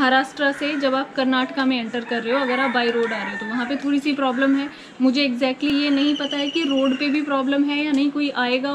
महाराष्ट्र से जब आप कर्नाटका में एंटर कर रहे हो अगर आप बाई रोड आ रहे हो तो वहाँ पे थोड़ी सी प्रॉब्लम है मुझे एग्जैक्टली exactly ये नहीं पता है कि रोड पे भी प्रॉब्लम है या नहीं कोई आएगा